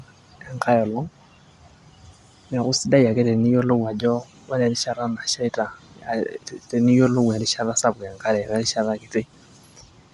enkae olong' niaku isidai ake teniyiolou ajo ore erishata nashaita teniyiolou erishat sapuk enkare werishata kiti